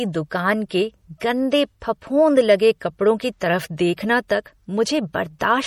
दुकान के गंदे फफूंद लगे कपड़ों की तरफ देखना तक मुझे बर्दाश्त